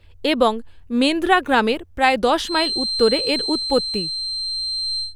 এবং মেন্দ্রা গ্রামের প্রায় দশ মাইল উত্তরে এর উৎপত্তি।